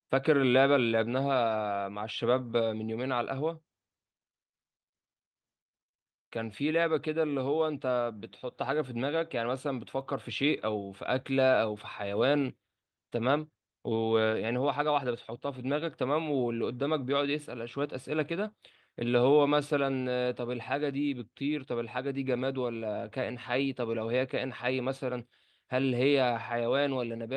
فاكر اللعبة اللي لعبناها مع الشباب من يومين على القهوة كان في لعبة كده اللي هو انت بتحط حاجة في دماغك يعني مثلا بتفكر في شيء او في أكلة او في حيوان تمام ويعني هو حاجة واحدة بتحطها في دماغك تمام واللي قدامك بيقعد يسأل شوية أسئلة كده اللي هو مثلا آه، طب الحاجة دي بتطير طب الحاجة دي جماد ولا كائن حي طب لو هي كائن حي مثلا هل هي حيوان ولا نبات